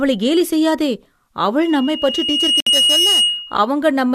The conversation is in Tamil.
அவளைக் கேலி செய்யாதே. அவள் நம்மைப் பற்றி டீச்சர்க்கிட்ட சொல்ல, அவங்க நம்மை